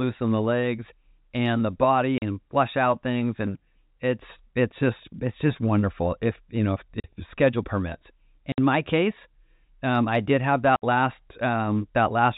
loosen the legs and the body and flush out things and it's it's just it's just wonderful if you know if, if schedule permits. In my case, um, I did have that last um, that last